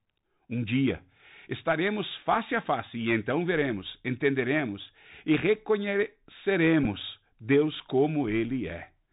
Um dia estaremos face a face e então veremos, entenderemos e reconheceremos Deus como ele é.